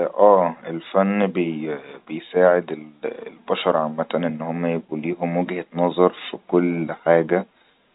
أه الفن بي-بيساعد ال-البشر عمتن انهم يكون ليهم وجهة نظر في كل حاجة